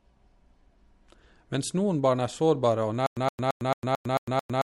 Mens noen barn er sårbare og barn